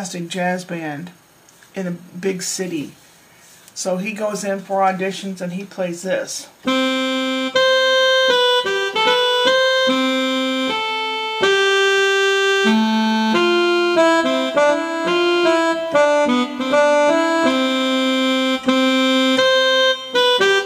jazz band in a big city. So he goes in for auditions and he plays this.